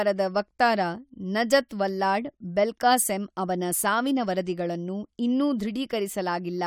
ವಕ್ತಾರ Najat Vallaud Belkacem ಅವನ ಸಾವಿನ ವರದಿಗಳನ್ನು ಇನ್ನೂ ದೃಢೀಕರಿಸಲಾಗಿಲ್ಲ